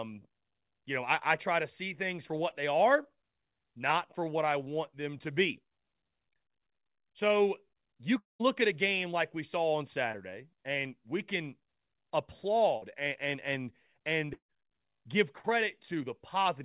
you know, I, I try to see things for what they are, not for what I want them to be. So you look at a game like we saw on Saturday and we can applaud and and and, and give credit to the positives